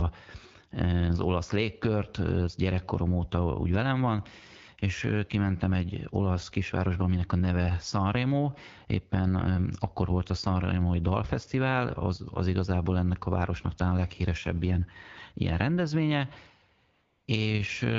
a, az olasz légkört, ez gyerekkorom óta úgy velem van, és kimentem egy olasz kisvárosba, aminek a neve Sanremo, éppen akkor volt a Sanremo Dalfesztivál, az, az igazából ennek a városnak talán a leghíresebb ilyen, ilyen rendezvénye, és